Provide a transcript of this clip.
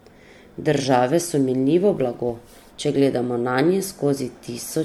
Države so minljivo blago, če gledamo nanje skozi